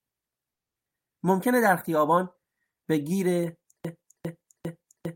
ممکنه در خیابان به گیر